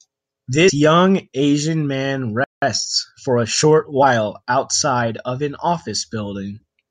This young Asian man rests for a short while outside of an office building.